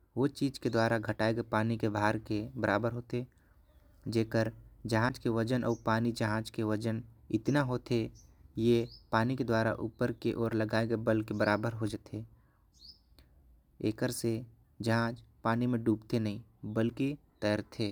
ओ चीज के घटाई के द्वारा पानी के भार के बराबर होते। जेकर जहाज के वजन आऊ पानी जहाज के वजन इतना होते। की ए पानी के द्वारा लगाए गए बल के बराबर हो जाते। एकर से जहाज पानी म डूबते नई बल्कि तैरते।